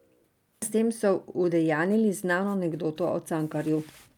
S tem so udejanjili znano anekdoto o Cankarju.